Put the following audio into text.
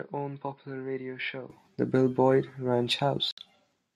own popular radio show, The Bill Boyd Ranch House.